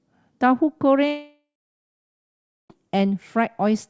Tahu Goreng and Fried Oyster